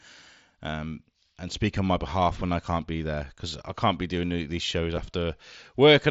um, and speak on my behalf when I can't be there because I can't be doing these shows after work on